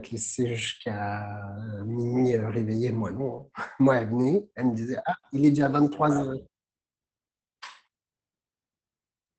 te laissait jusqu'à minuit euh, réveillée. Moi, non. hein. Moi, elle venait, elle me disait, ah, il est déjà vingt-trois heures.